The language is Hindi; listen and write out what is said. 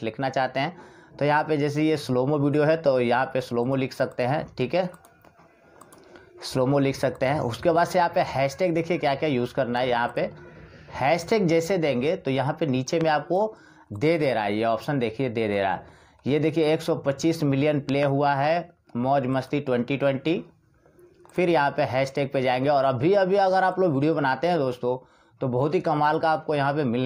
लिखना चाहते हैं तो यहाँ पे जैसे ये स्लोमो वीडियो है तो यहाँ पे स्लोमो लिख सकते हैं ठीक है स्लोमो लिख सकते हैं उसके बाद से यहाँ पे हैशटैग देखिए क्या क्या यूज़ करना है यहाँ पे हैशटैग जैसे देंगे तो यहाँ पे नीचे में आपको दे दे रहा है ये ऑप्शन देखिए दे दे रहा है ये देखिए 125 मिलियन प्ले हुआ है मौज मस्ती 2020 फिर यहाँ पे हैशटैग पे जाएंगे और अभी अभी अगर आप लोग वीडियो बनाते हैं दोस्तों तो बहुत ही कमाल का आपको यहाँ पे मिलने